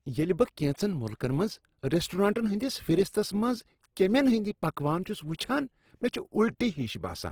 ییٚلہ بہٕ کینژن ملکن منٛز ریسٹورینٹن ہنٛدس فہرستس منٛز کیٚمین ہٕندۍ پکوان چھس وٕچھنان، مےٚ چھ الٹی ہش باسان۔